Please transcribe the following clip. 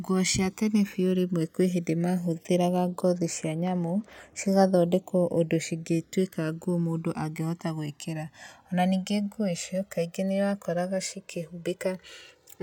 Nguo cia tene biũ rĩmwe kwĩ hĩndĩ mahũthĩraga ngothi cia nyamũ, cigathondekwo ũndũ cingĩtuĩka nguo mũndũ angĩhota gwĩkĩra. Ona ningĩ nguo icio kaingĩ nĩ wakoraga cikĩhumbĩka